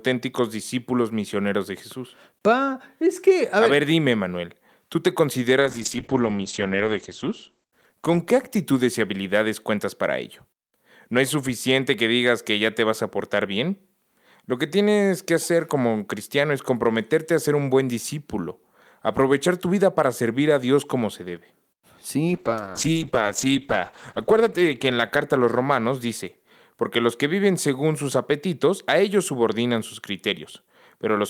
auténticos discípulos misioneros de Jesús. Pa, es que... A, ver, dime, Manuel, ¿tú te consideras discípulo misionero de Jesús? ¿Con qué actitudes y habilidades cuentas para ello? ¿No es suficiente que digas que ya te vas a portar bien? Lo que tienes que hacer como cristiano es comprometerte a ser un buen discípulo, Aprovechar tu vida para servir a Dios como se debe. Sí, pa. Sí, pa, sí, pa. Acuérdate que en la carta a los romanos dice, porque los que viven según sus apetitos, a ellos subordinan sus criterios, pero los